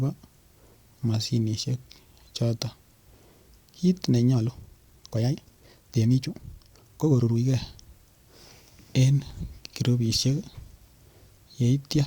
moshinishek choton kinenyolu koyai temichu kokoruruikee en groupishek yeitio